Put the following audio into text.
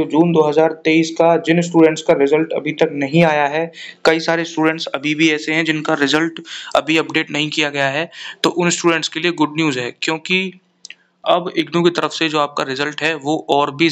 जो जून 2023 का जिन स्टूडेंट्स का रिजल्ट अभी तक नहीं आया है कई सारे स्टूडेंट्स अभी भी ऐसे हैं जिनका रिजल्ट अभी अपडेट नहीं किया गया है तो उन स्टूडेंट्स के लिए गुड न्यूज़ है क्योंकि अब इग्नू की तरफ से जो आपका रिजल्ट है वो और भी